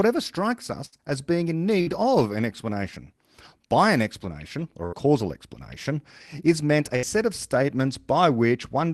whatever strikes us as being in need of an explanation. By an explanation, or a causal explanation, is meant a set of statements by which one